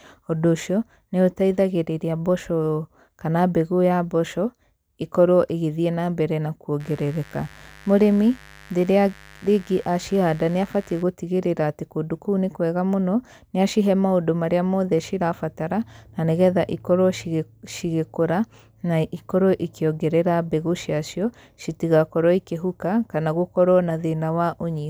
ũndũ ũcio, nĩ ũteithagĩrĩria mboco kana mbegũ ya mboco, ĩkorwo ĩgĩthiĩ na mbere na kuongerereka. Mũrĩmi, rĩrĩa rĩngĩ acihanda nĩ abatiĩ gũtigĩrĩra atĩ kũndũ kũu nĩ kwega mũno, nĩ acihe maũndũ marĩa mothe cirabatara, na nĩgetha ikorwo cigĩkũra, na ikorwo ikĩongerera mbegũ cia cio, citigakorwo ikĩhuka, kana gũkorwo na thĩna wa ũnyihu